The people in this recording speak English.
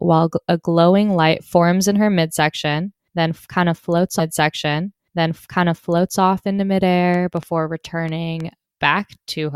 while a glowing light forms in her midsection, then kind of floats off into midair before returning back to